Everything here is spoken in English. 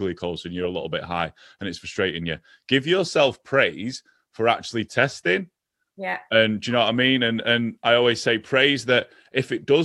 glucose and you're a little bit high and it's frustrating you, give yourself praise for actually testing. Yeah. And do you know what I mean? And and I always say praise that if it does